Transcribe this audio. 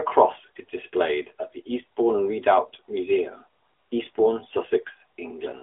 Cross is displayed at the Eastbourne Redoubt Museum, Eastbourne, Sussex, England.